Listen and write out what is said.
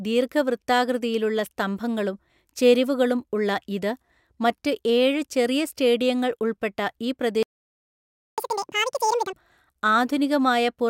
ദീർഘവൃത്താകൃതിയിലുള്ള സ്തംഭങ്ങളും ചെരിവുകളും ഉള്ള ഇത്, മറ്റ് ഏഴ് ചെറിയ സ്റ്റേഡിയങ്ങൾ ഉൾപ്പെട്ട ഈ പ്രദേശത്തിൻ്റെ, ഭാവിക്കുചേരുംവിധം ആധുനികമായ